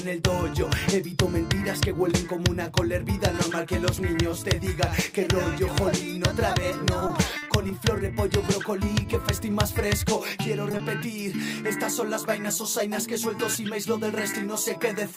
el dojo Evito mentiras que huelen como una cola hervida Normal que los niños te digan que rollo, jolín, otra vez no de pollo, brócoli, que festín más fresco. Quiero repetir, estas son las vainas o sainas que suelto si meis lo del resto y no sé qué decir,